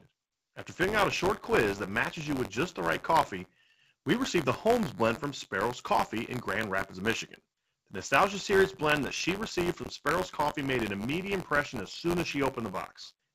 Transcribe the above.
After filling out a short quiz that matches you with just the right coffee, we received the Holmes blend from Sparrow's Coffee in Grand Rapids, Michigan. The Nostalgia Series blend that she received from Sparrow's Coffee made an immediate impression as soon as she opened the box.